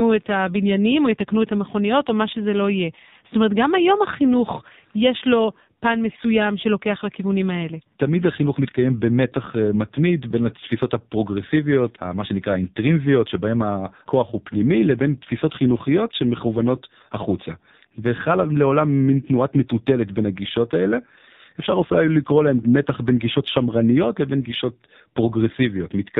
את הבניינים, או יתקנו את המכוניות, או מה שזה לא יהיה. זאת אומרת, גם היום החינוך, יש לו פן מסוים שלוקח לכיוונים האלה. תמיד החינוך מתקיים במתח אה, מתמיד בין התפיסות הפרוגרסיביות, מה שנקרא אינטרינזיות, שבהם הכוח הוא פנימי, לבין תפיסות חינוכיות שמכוונות החוצה. וחלה לעולם מין תנועת מטוטלת בין הגישות האלה. אפשר אולי לקרוא להם מתח בין גישות שמרניות לבין גישות פרוגרסיביות,